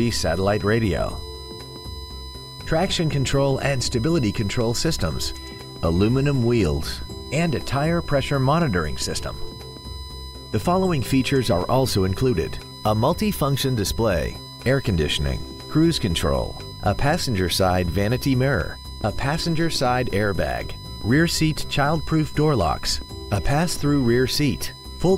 satellite radio, traction control and stability control systems, aluminum wheels, and a tire pressure monitoring system. The following features are also included. A multi-function display, air conditioning, cruise control, a passenger side vanity mirror, a passenger side airbag, rear seat childproof door locks, a pass-through rear seat, full